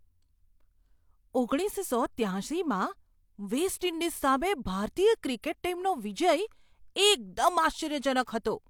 ઓગણીસસો ત્યાશીમાં West Indies સામે ભારતીય ક્રિકેટ ટીમનો વિજય એકદમ આશ્ચર્યજનક હતો!